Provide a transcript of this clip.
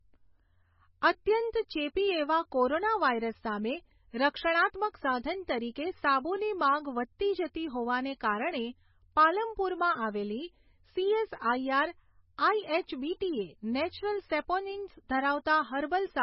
અત્યંત ચેપી એવા કોરોનાવાયરસ સામે રક્ષણાત્મક સાધન તરીકે સાબુની માગ વધતી જતી હોવાને કારણે પાલમપુરમાં આવેલી સીએસઆઈઆર આઈએચબીટીએ નેચરલ સેપોનિન્સ ધરાવતાં હર્બલ